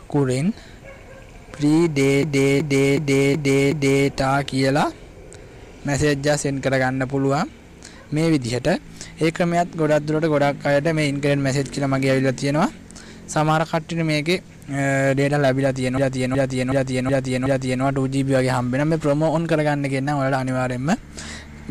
අකුරෙන් pre data කියලා මැසේජ්ජා send කරගන්න පුළුවන් මේ විදිහට ඒ ක්‍රමයක් ගොඩක් දුරට ගොඩක් අයට මේ ඉන්කරෙන්ට් මැසේජ් කියලා මගේ ඇවිල්ලා තියෙනවා සමහර කට්ටියට මේකේ ඩේටා ලැබිලා තියෙනවා 2GB වගේ හම්බෙනවා මේ ප්‍රොමෝ ඔන් කරගන්න කියන ඔයාලට අනිවාර්යයෙන්ම